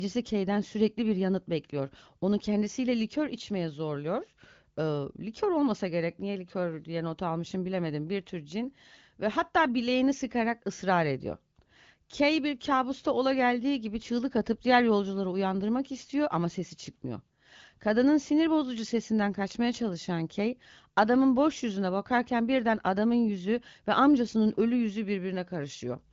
Key'den sürekli bir yanıt bekliyor. Onu kendisiyle likör içmeye zorluyor. Ee, likör olmasa gerek niye likör diye not almışım bilemedim bir tür cin ve hatta bileğini sıkarak ısrar ediyor. Kay bir kabusta ola geldiği gibi çığlık atıp diğer yolcuları uyandırmak istiyor ama sesi çıkmıyor. Kadının sinir bozucu sesinden kaçmaya çalışan Kay, adamın boş yüzüne bakarken birden adamın yüzü ve amcasının ölü yüzü birbirine karışıyor.